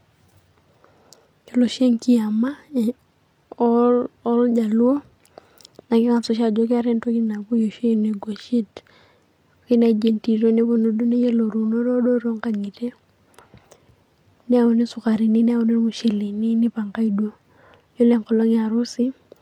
Yielo oshi enkiyama ooljaluo naa keng'as oshi ajo keetae intoyie naapuo oshi aenie enguashen, ore naaji entito neyiolounoro duo too ng'ang'itie neyauni esukarini neyauni elmusheleni neipanagae duo, Yiolo engolong' eyarusi,